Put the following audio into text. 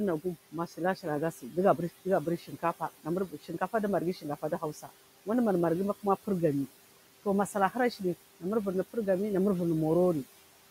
unagum masala shili agasu dugabur shinkafa shinkafa dumargi shinkafa du hausa wanumur margima furgami tu masal ahir ashili namuraburnu furgami namuranu marori